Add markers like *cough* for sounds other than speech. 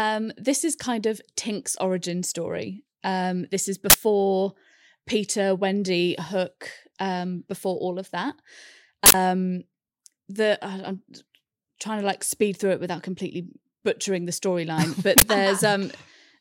um, this is kind of Tink's origin story. Um, this is before Peter, Wendy, Hook, um, before all of that. Um, the I'm trying to like speed through it without completely butchering the storyline, but *laughs* there's um